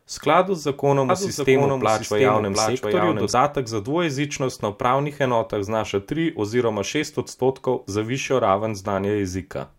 V skladu z zakonom o sistemu plač v javnem sektorju dodatek za dvojezičnost na upravnih enotah znaša tri oziroma šest odstotkov za višjo raven znanja jezika.